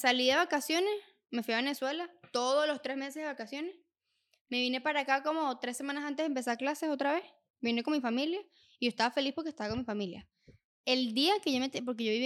salí de vacaciones, me fui a Venezuela, todos los tres meses de vacaciones. Me vine para acá como tres semanas antes de empezar clases otra vez. Vine con mi familia y estaba feliz porque estaba con mi familia el día que yo me... Porque yo viví